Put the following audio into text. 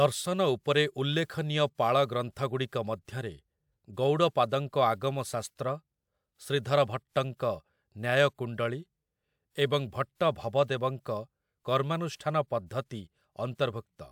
ଦର୍ଶନ ଉପରେ ଉଲ୍ଲେଖନୀୟ ପାଳ ଗ୍ରନ୍ଥଗୁଡ଼ିକ ମଧ୍ୟରେ ଗୌଡ଼ପାଦଙ୍କ ଆଗମ ଶାସ୍ତ୍ର, ଶ୍ରୀଧର ଭଟ୍ଟଙ୍କ ନ୍ୟାୟ କୁଣ୍ଡଳୀ ଏବଂ ଭଟ୍ଟ ଭବଦେବଙ୍କ କର୍ମାନୁଷ୍ଠାନ ପଦ୍ଧତି ଅନ୍ତର୍ଭୁକ୍ତ ।